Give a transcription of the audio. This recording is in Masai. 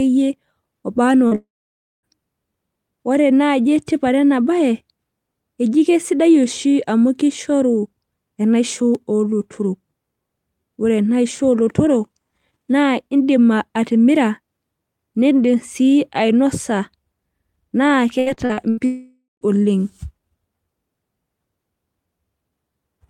akeyie oba anaa ore naaji tipat ena bae eji kisidai oshi amu kishoru enaisho oolotorok. ore enaisho oolotorok, naa idim atimira, nidim sii ainosa naa keeta mpisai oleng.